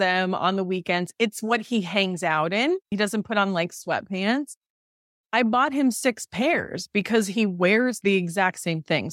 them on the weekends. It's what he hangs out in. He doesn't put on like sweatpants. I bought him six pairs because he wears the exact same thing.